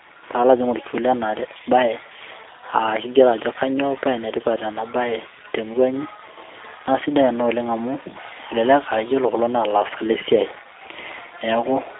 paalo atum inkule anaa baye aa keigoro enchoto nyoo paa enetipat enabaye te murua inyii, naa esidai ena oleng amu ilo kulo naa laasak le siai, neeku